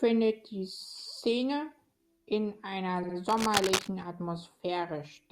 findet die Szene in einer sommerlichen Atmosphäre